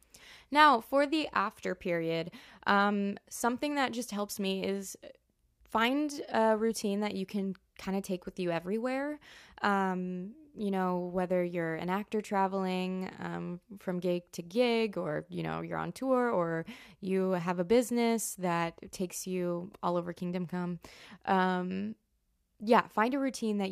now, for the after period, um, something that just helps me is find a routine that you can kind of take with you everywhere. Um, you know, whether you're an actor traveling um, from gig to gig, or, you know, you're on tour, or you have a business that takes you all over Kingdom Come. Um, yeah, find a routine that